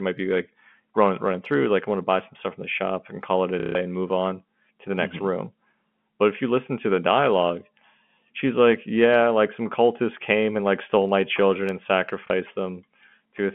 might be like running running through, like I want to buy some stuff from the shop and call it a day and move on to the next mm-hmm. room. But if you listen to the dialogue, she's like, Yeah, like some cultists came and like stole my children and sacrificed them to a